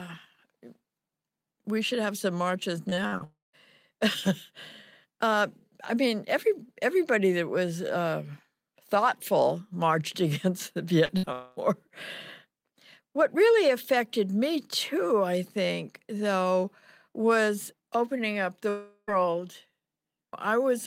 We should have some marches now. uh, I mean, every everybody that was uh, thoughtful marched against the Vietnam War. What really affected me too, I think, though, was opening up the world. I was